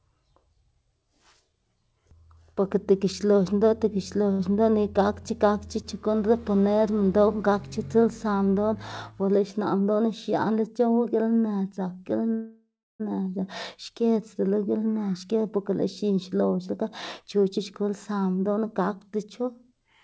boke tike xlox minndoꞌ tike xlox minndoꞌ nike gakdac̲h̲e gakc̲h̲e chu guꞌnn reponer minndoꞌ gakc̲h̲e tsulsa minndoꞌ bo lëꞌ xnaꞌ minndoꞌ xiaꞌn c̲h̲ow gilnë dzak gilnë dzak xkedzda lo gilnë xkedzda boke lëꞌ x̱in xloxlaga chuc̲h̲e kulsa minndoꞌ knu gakdac̲h̲u.